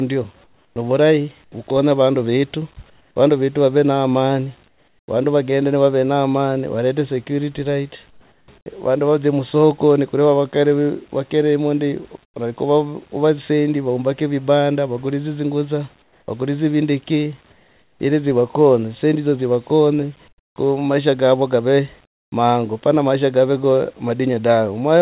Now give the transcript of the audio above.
ndo navurahi kukonya vandu vetu. vandu vetu vave na amani. vandu vagende nivave na amani. varete security light vandu vadzie musokoni kuli avakali vakirimo ndi varakuua dzisendi. vombage vibanda. vakulidzi dzinguza. vakulidzi vindi ki, iri dzivakonye. dzisendi hizo dzikavonyo ku maisha gava gave mangu. pana maisha gave madinyu dave. Mwahi